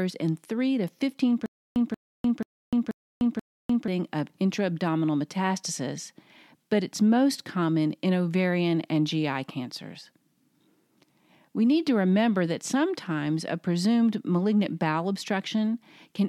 in 3 to 15% setting of intraabdominal metastasis, but it's most common in ovarian and GI cancers we need to remember that sometimes a presumed malignant bowel obstruction can